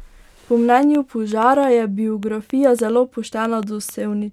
Po mnenju Požara je biografija zelo poštena do